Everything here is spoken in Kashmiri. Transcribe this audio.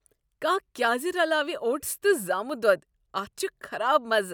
کانٛہہ کیٛاز رلاوِ اوٹس تہٕ زامُت دۄد؟ اتھ چھُ خراب مزٕ۔